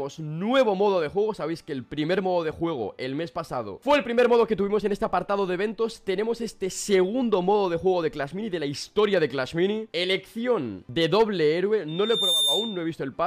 nuevo modo de juego Sabéis que el primer modo de juego el mes pasado Fue el primer modo que tuvimos en este apartado de eventos Tenemos este segundo modo de juego de Clash Mini De la historia de Clash Mini Elección de doble héroe No lo he probado aún, no he visto el